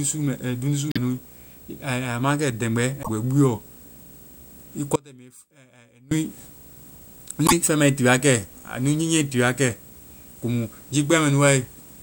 luŋdusuu nu. Aya ma wa kɛ dɛmgbɛ bɔ i buɔ. I kɔtɛ nui feŋmae ti wa kɛ. A nu nyɛne ti wa kɛ. Komu jii kpɛma mɛ nu wae,